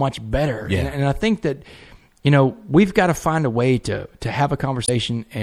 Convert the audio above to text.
much better. Yeah. And, and I think that you know, we've got to find a way to to have a conversation